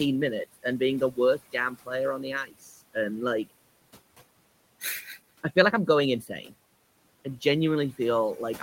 minutes and being the worst damn player on the ice. And like, I feel like I'm going insane. I genuinely feel like